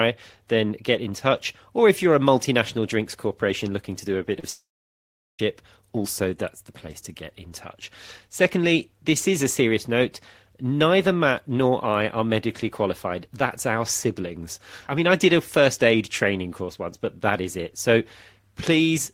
I, then get in touch. Or if you're a multinational drinks corporation looking to do a bit of sponsorship, also that's the place to get in touch. Secondly, this is a serious note neither Matt nor I are medically qualified. That's our siblings. I mean, I did a first aid training course once, but that is it. So please,